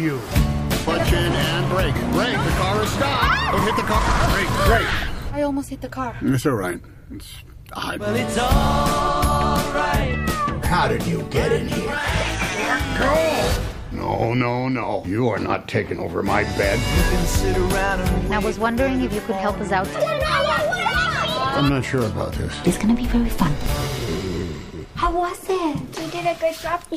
you? Punch in and brake. Brake. The car is stopped. Ah! Don't hit the car. Brake. Brake. I almost hit the car. It's all right. It's a hybrid. Well, it's all right. How did you get in here? No, no, no. You are not taking over my bed. I was wondering if you could help us out. I'm not sure about this. It's gonna be very fun. How was it? You did a good job. You